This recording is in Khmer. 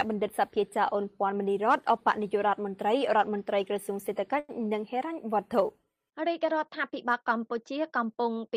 បណ្ឌិតសភាចាអូនពាន់មនីរតអបនាយករដ្ឋមន្ត្រីរដ្ឋមន្ត្រីក្រសួងសេដ្ឋកិច្ចនិងហិរញ្ញវត្ថុ។រាជរដ្ឋាភិបាលកម្ពុជាកំពុងព